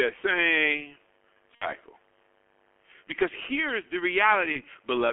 that same cycle. Because here's the reality, beloved